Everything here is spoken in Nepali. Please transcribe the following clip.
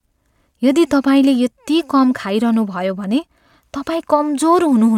यदि तपाईँले यति कम खाइरहनुभयो भने तपाईँ कमजोर